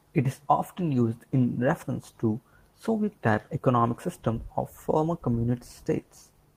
It is often used in reference to Soviet-type economic systems of former Communist states.